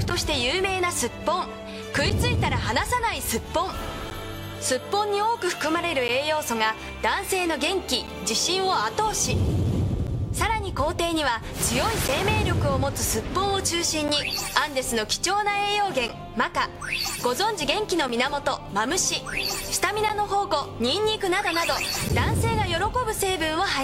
として有名なすっぽん食いついたら離さないすっぽんすっぽんに多く含まれる栄養素が男性の元気自信を後押しさらに皇帝には強い生命力を持つすっぽんを中心にアンデスの貴重な栄養源マカご存知元気の源マムシスタミナの宝庫ニンニクなどなど男性が喜ぶ成分を配